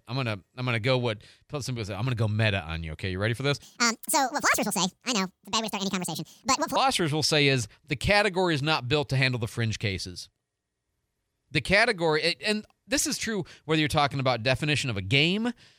I'm gonna I'm gonna go what some people say. I'm gonna go meta on you. Okay, you ready for this? Um, so what philosophers will say, I know it's a bad way to start any conversation, but what philosophers will say is the category is not built to handle the fringe cases. The category, and this is true whether you're talking about definition of a game